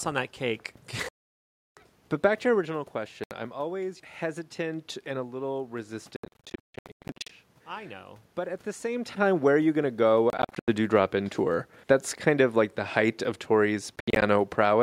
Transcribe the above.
on that cake. But back to your original question, I'm always hesitant and a little resistant to change. I know. But at the same time, where are you going to go after the Dew Drop Inn tour? That's kind of like the height of Tori's piano prowess